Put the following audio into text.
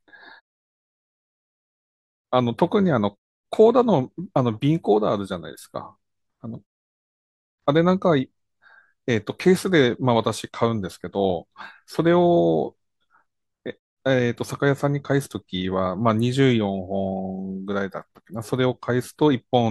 え。あの、特にあの、コーダの、あの、瓶コーダあるじゃないですか。あの、あれなんかえっと、ケースで、まあ私買うんですけど、それを、え、えっと、酒屋さんに返すときは、まあ24本ぐらいだったっけな。それを返すと1本